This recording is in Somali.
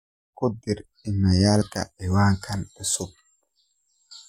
ku dir iimaylka ciwaankaan cusub